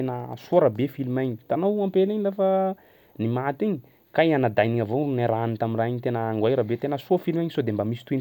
tena soa rabe filma igny. Hitanao ampela igny lafa nimaty igny kay gn'anadahiny avao niarahany tam'raha igny tena angoay rabe! Tena soa filma igny sao de mba misy tohin'ny